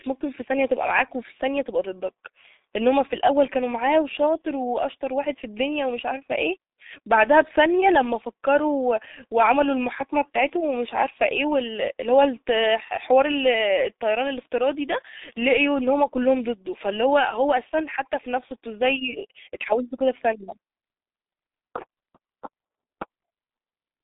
ممكن في ثانية تبقى معاك وفي ثانية تبقى ضدك ان هما في الاول كانوا معاه وشاطر واشطر واحد في الدنيا ومش عارفة ايه بعدها بثانية لما فكروا و- وعملوا المحاكمة بتاعتهم ومش عارفة ايه واللي هو الت- حوار ال- الطيران الافتراضي ده لقيوا ان هما كلهم ضده فاللي هو هو اساسا حتى في نفسه انتوا ازاي اتحولتوا كده في ثانية